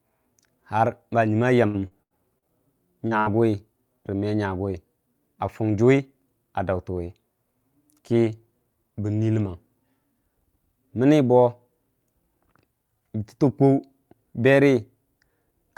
a yən nyaguwi rə me nyagu a fung juwi a dauruwi kə banuu ləmmang mənə bo jətta kwuwu berə